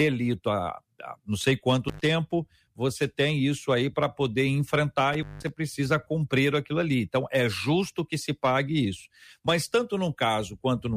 delito há, há não sei quanto tempo, você tem isso aí para poder enfrentar precisa cumprir aquilo ali. Então, é justo que se pague isso. Mas tanto num caso quanto no